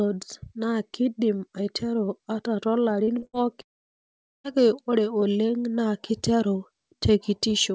na kindim aiteru ata tolarin pookin ore oleng na kiteru tekitisho.